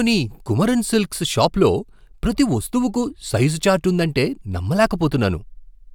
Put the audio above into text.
Kumaran Silks షాపులో ప్రతి వస్తువుకు సైజు చార్ట్ ఉందంటే నమ్మలేకపోతున్నాను.